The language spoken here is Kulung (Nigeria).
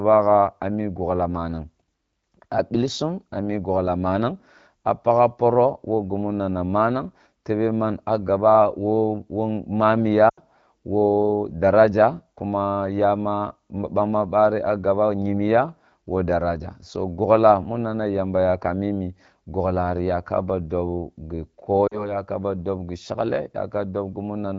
gha a mi gogla manang a bil sum a mi gogla mananf a pagha piro wo gumu nana manang tebe man a gaba wo wo mami ya wo deraja kuma ya ma bamma bari a gaba nyimi ya wo daraja so gogla muna na yamba ya kama mimi gogla ri yakaba dob gi koyo yaka ba dob gi shongle ya ka ba dob gima nana